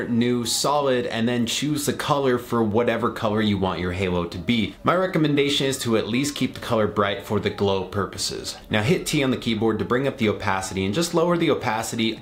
new, solid, and then choose the color for whatever color you want your halo to be. My recommendation is to at least keep the color bright for the glow purposes. Now hit T on the keyboard to bring up the opacity and just lower the opacity